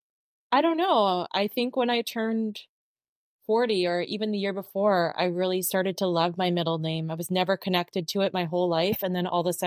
I don't know. I think when I turned 40 or even the year before, I really started to love my middle name. I was never connected to it my whole life. And then all of a sudden